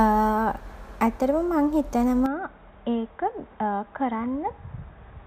ඇත්තටම මං හිතනවා ඒක කරන්න